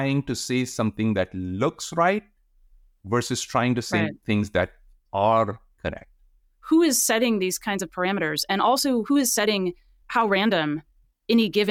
to say something that looks right versus trying to say right. things that are correct who is setting these kinds of parameters and also who is setting how random any given